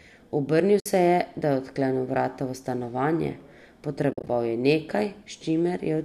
Obrnil se je, da je odklenil vrata v stanovanje, potreboval je nekaj, s čimer je